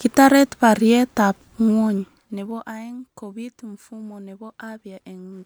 Kitaret baryet ab ngwony nebo aeng kobiit mfumo nebo abya eng